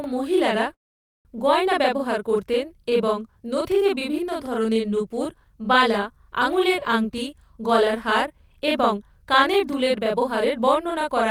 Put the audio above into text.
মহিলারা গয়না ব্যবহার করতেন এবং নথিতে বিভিন্ন ধরনের নূপুর, বালা, আঙুলের আংটি, গলার হার এবং কানের দুলের ব্যবহারের বর্ণনা করা